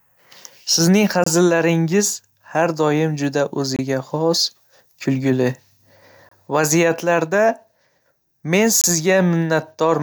Sizning hazillaringiz har doim juda o'ziga xos. Kulgili vaziyatlarda men sizga minnatdorman.